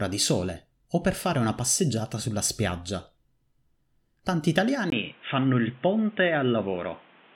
ora di sole o per fare una passeggiata sulla spiaggia. Tanti italiani fanno il ponte al lavoro.